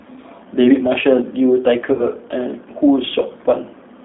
David Marshall Liu Thai Ker and Khoo Seok Wan